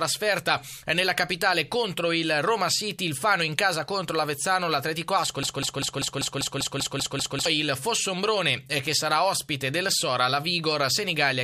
trasferta eh, nella capitale contro il Roma City, il Fano in casa contro l'Avezzano, l'Atletico Ascoli poi il Fossombrone eh, che sarà ospite del Sora, la Vigor Senigallia